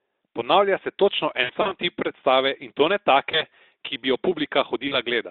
Ponavlja se točno en sam tip predstave, in to ne take, ki bi jo publika hodila gledat.